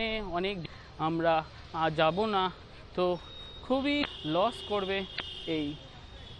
অনেক আমরা যাব না তো খুবই লস করবে এই